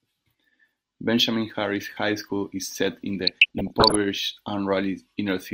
Benjamin Harris High School is set in the impoverished, unruly inner-city